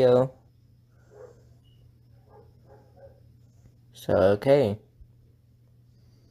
video. So, okay.